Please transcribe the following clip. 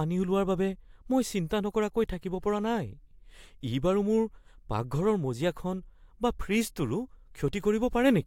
পানী ওলোৱাৰ বাবে মই চিন্তা নকৰাকৈ থাকিব পৰা নাই- ই বাৰু মোৰ পাকঘৰৰ মজিয়াখন বা ফ্ৰিজটোৰো ক্ষতি কৰিব পাৰে